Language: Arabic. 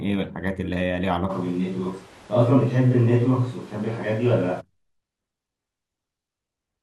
اي والحاجات اللي هي ليها علاقة بالنتوركس انت اصلا بتحب النتوركس وبتحب الحاجات دي ولا لا